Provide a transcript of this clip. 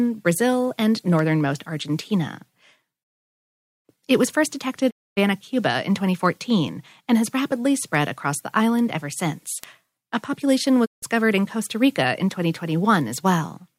Brazil, and northernmost Argentina. It was first detected Havana, Cuba in 2014 and has rapidly spread across the island ever since. A population was discovered in Costa Rica in 2021 as well.